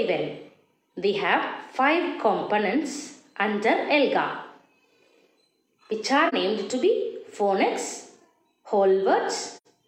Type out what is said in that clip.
well, we have five components under ELGA, which are named to be phonics, whole words,